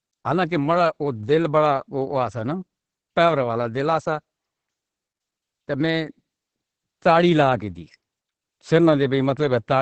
حالانکہ مرا دل بڑا ہوا تھا نہ پیار والا دل تھا۔ تب میں تاڑی لا کر بھی فوج کے مطلبے